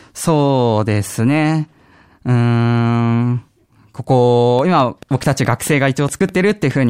そうですねうんここ今僕たち学生が一応作ってるっていうふうに